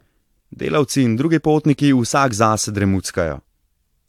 Delavci in drugi potniki vsak zase dremuckajo.